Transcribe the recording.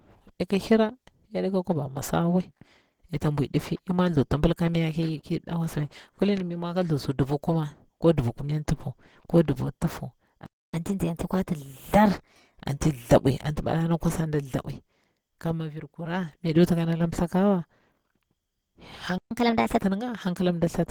ik hira yaɗi ka kwaba masa wa, ita bwui difi ki mwa thu tibil ita thu tibil kemnya ki kwas ya, kulin mi mwa ka thlu sur dubu kuma ko dubu kumnya thfu ko dubu tufu, anti nzi anti kwati nzthir, anti thabwi anti madana kwasa anti do thabwui, ka mi vir kura ni yaɗi wut ka nda thakewa hankala mdi a thattiniga hankdemdi athatti